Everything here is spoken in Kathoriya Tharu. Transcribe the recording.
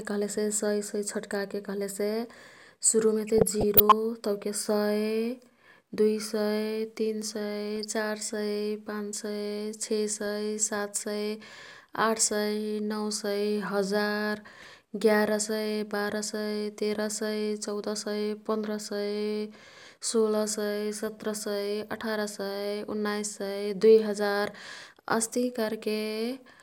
कह्लेसे सय, सय छट्काके कह्लेसे सुरुमेते जिरो तौके एक सउ, दुई सउ, तिन सउ, चार सउ, पाँच सउ, छे सउ, सात सउ, आठ सउ, नौं सउ, एक हजार, एक हजार एक सउ, एक हजार दुई सउ, एक हजार तिन सउ, एक हजार चार सउ, एक हजार पाँच सउ, एक हजार छे सउ, एक हजार सात सउ, एक हजार आठ सउ, एक हजार नौं सउ, दुई हजार अस्तिही कर्के